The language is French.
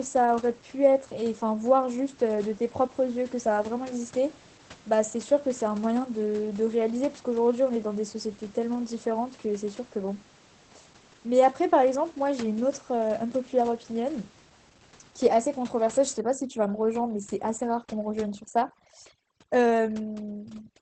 ça aurait pu être et enfin voir juste euh, de tes propres yeux que ça a vraiment existé, bah c'est sûr que c'est un moyen de, de réaliser parce qu'aujourd'hui on est dans des sociétés tellement différentes que c'est sûr que bon. Mais après, par exemple, moi j'ai une autre euh, unpopular opinion. qui est assez controversé, je sais pas si tu vas me rejoindre, mais c'est assez rare qu'on me rejoigne sur ça, euh,